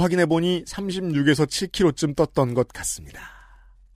확인해 보니 36에서 7km쯤 떴던 것 같습니다.